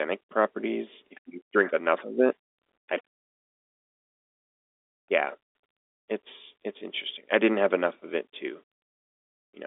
properties if you drink enough of it. I, yeah, it's it's interesting. I didn't have enough of it to, you know,